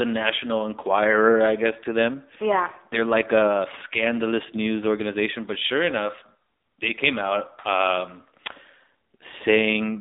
the National Enquirer, I guess, to them. Yeah. They're like a scandalous news organization, but sure enough, they came out um, saying